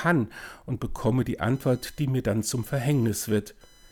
kann und bekomme die Antwort, die mir dann zum Verhängnis wird.